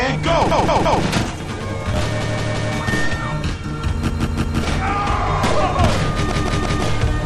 man. Go!